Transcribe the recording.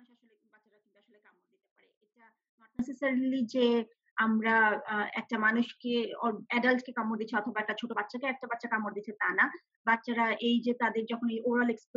মানুষ আসলে বাচ্চারা কিন্তু আসলে কামড় দিতে পারে এটা নট নেসেসারিলি যে আমরা একটা মানুষকে অ্যাডাল্টকে কামড় দিচ্ছে অথবা একটা ছোট বাচ্চাকে একটা বাচ্চা কামড় দিচ্ছে তা না বাচ্চারা এই যে তাদের যখন এই ওরাল